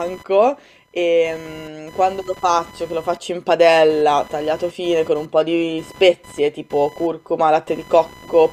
bianco e mm, quando lo faccio, che lo faccio in padella, tagliato fine con un po' di spezie tipo curcuma, latte di cocco,